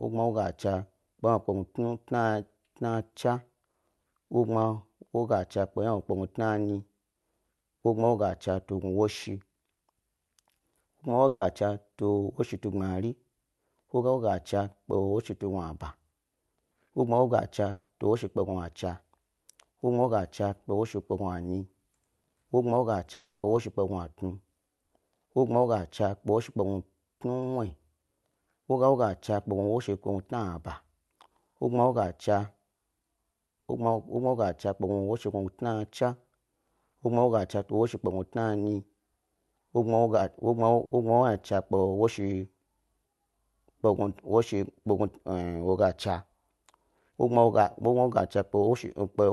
wogachna kpe tnachna, wogbma woga chna kpe tnanyi, wogbma woga chna tu gnu woshi, wogbma woga chna tu woshi tugbmari, wogbma wogachna tu woshi tu gnuba, wogbma woga chna tu woshi tu gnuchna, wogbma woga chna tu woshi tu gnunyi, wogbma woga woshi kpe gnu tnu, wogbma wogachna tu woshi kpe tnuwnuwyi, wogbma woga chna kpe woshi kpe tnu'aba, wogbma woga chna kpe woshi kpe tnachna, wogbma woga chna kpe woshi kpe tnanyi, wogbma wogbma wogachna kpe woshi, kpe woshi e hye wogachna, wogbma woga chna kpe